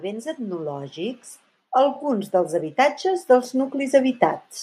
béns etnològics alguns dels habitatges dels nuclis habitats.